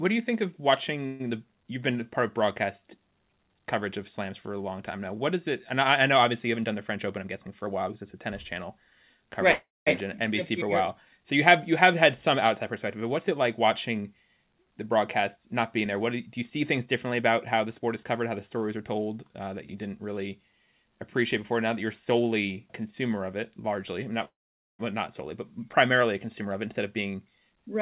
what do you think of watching the you've been part of broadcast coverage of slams for a long time now. What is it? And I, I know obviously you haven't done the French Open. I'm guessing for a while because it's a tennis channel coverage right. and NBC for a while. So you have you have had some outside perspective. But what's it like watching the broadcast not being there? What do you, do you see things differently about how the sport is covered, how the stories are told uh, that you didn't really appreciate before? Now that you're solely consumer of it, largely not not solely, but primarily a consumer of it instead of being